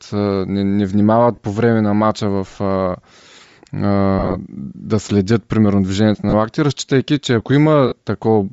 не, не внимават по време на матча в, а, а, да следят, примерно, движението на лакти, разчитайки, че ако има такова